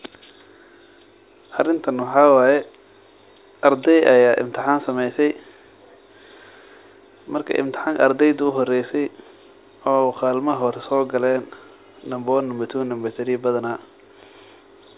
Arintan waxa wye ardey aya intixan gashe marka kadib ardeyda uhoreyse ee kalinta hore sogala number one, two, three sogalan